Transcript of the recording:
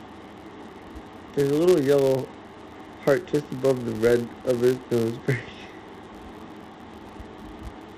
There's a little yellow heart just above the red of his nose bridge.